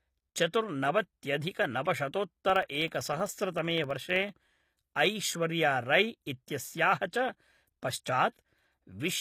चतुर्नवत्यधिकनवशतोत्तरएकसहस्रतमे वर्षे ऐश्वर्या रै इत्यस्याः च पश्चात्